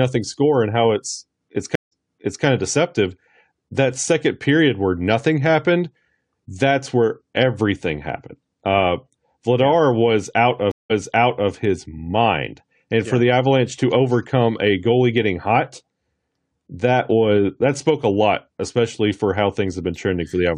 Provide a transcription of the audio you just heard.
nothing score and how it's it's kind of deceptive. That second period where nothing happened, that's where everything happened. Uh, Vladar yeah. was out of his mind, and yeah. for the Avalanche to overcome a goalie getting hot, that was that spoke a lot, especially for how things have been trending for the